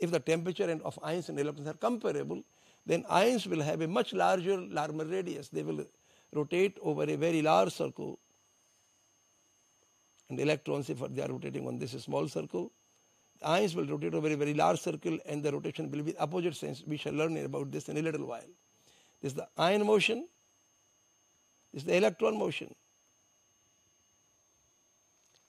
If the temperature and of ions and electrons are comparable, then ions will have a much larger Larmor radius. They will rotate over a very large circle and electrons if they are rotating on this small circle, ions will rotate over a very large circle and the rotation will be opposite sense. We shall learn about this in a little while. This is the ion motion, this is the electron motion.